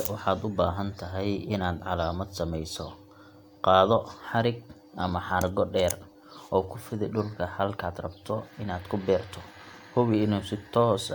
waxaad u baahan tahay inaad calaamad sameyso. Qaado xarig ama xargo dheer, oo ku fidi dhulka halkaad rabto inaad ku beerto. Hubi inuu si toos